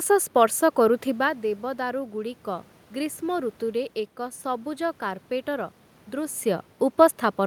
ସ୍ପର୍ଶକରୁଥିବା ଦେବଦାରୁଗୁଡ଼ିକ ଗ୍ରୀଷ୍ମ ଋତୁରେ ଏକ ସବୁଜ କାର୍ପେଟର ଦୃଶ୍ୟ ଉପସ୍ଥାପନ